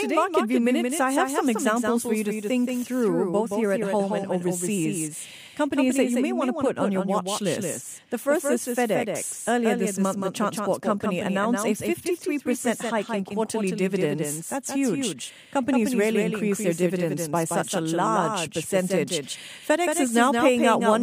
Today in Market View Minutes, I have some examples for you to think through, both here at home and overseas. Companies that you may want to put on your watch list. The first is FedEx. Earlier this month, the transport company announced a 53% hike in quarterly dividends. That's huge. Companies rarely increase their dividends by such a large percentage. FedEx is now paying out